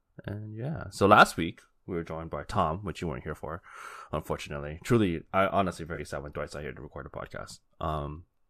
And yeah, so last week we were joined by Tom, which you weren't here for, unfortunately. Truly, I honestly very sad when Dwight's not here to record a podcast. Um,